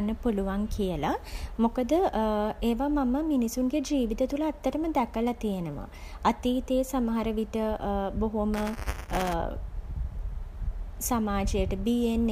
පුළුවන් කියලා. මොකද ඒව මම මිනිසුන්ගේ ජීවිතය තුළ ඇත්තටම දැකලා තියෙනවා. අතීතයේ සමහර විට බොහොම සමාජයට බියෙන්